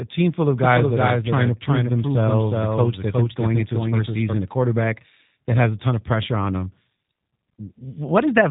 a team full of guys that are trying to prove themselves, a coach that's going into his first season, a quarterback that has a ton of pressure on him. What is that